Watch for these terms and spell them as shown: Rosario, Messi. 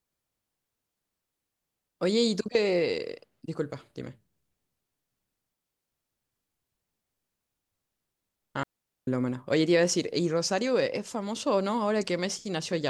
Oye, ¿y tú qué? Disculpa, dime. Ah, lo menos. Oye, te iba a decir, ¿y Rosario e- es famoso o no? Ahora que Messi nació allá,